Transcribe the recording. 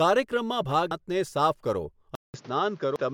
કાર્યક્રમમાં ભાગ દાંતને સાફ કરો અને સ્નાન કરો